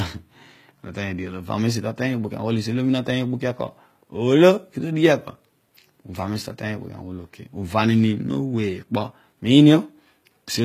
ami udighi mezo toteeny okpoki, esi olo omina oteeny okpoki eko olo, olo ki to dighi eko uva nini no way ikpo